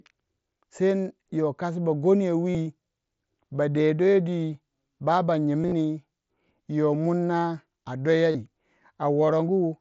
yo kasi bagon yoh wih ba de doyodi ba ba nyim ni yo munah dayoyi a worongu